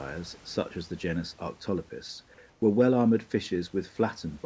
such as the genus "Arctolepis", were well-armoured fishes with flattened